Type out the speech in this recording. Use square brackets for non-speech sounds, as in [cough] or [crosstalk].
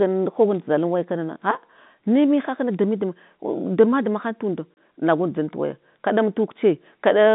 haganhagul dzalan waya kana na gha ne mihahna damudama [hesitation] dama dama han tunda nagu dzant waya, kaɗain tukche, kaɗa